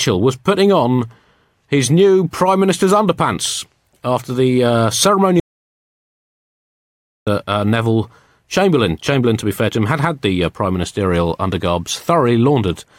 was putting on his new Prime Minister's underpants after the uh, ceremonial uh, Neville Chamberlain. Chamberlain, to be fair to him, had had the uh, Prime Ministerial undergarbs thoroughly laundered